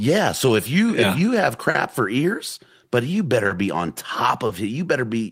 Yeah. So if you yeah. if you have crap for ears, but you better be on top of it. You better be